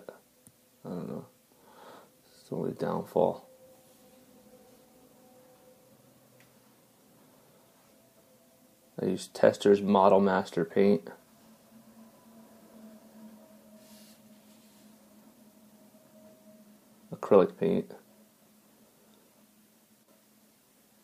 I don't know. It's only downfall. I used Testors Model Master paint. Acrylic paint.